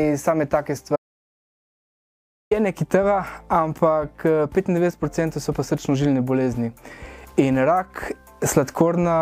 same take stvari. je neki tega, ampak 95% eh, so pa srčno-žilne bolezni. In rak, sladkorna